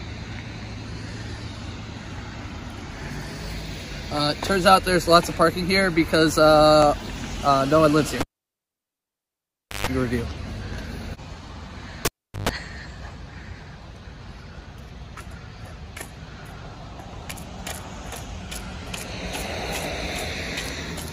Uh, turns out there's lots of parking here because uh, uh, no one lives here. parking review.